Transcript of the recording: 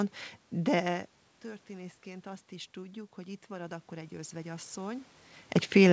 de történészként azt is tudjuk, hogy itt marad akkor egy özvegyasszony, egy félárva